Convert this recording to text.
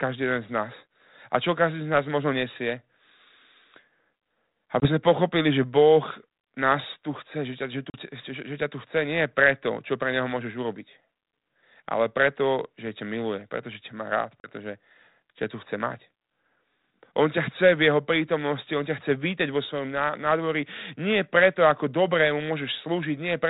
každý jeden z nás. A čo každý z nás možno nesie. Aby sme pochopili, že Boh nás tu chce, že ťa, že, tu, že, že ťa tu chce nie preto, čo pre Neho môžeš urobiť, ale preto, že ťa miluje, preto, že ťa má rád, pretože ťa tu chce mať. On ťa chce v jeho prítomnosti, on ťa chce vítať vo svojom nádvorí. Nie preto, ako dobré mu môžeš slúžiť, nie